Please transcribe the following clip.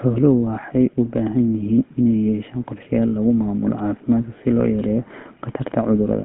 Xooluhu waxay u baahan yihiin inay yeeshaan qorshayaal lagu maamulo caafimaadka si loo yareeyo khatarta cudurrada.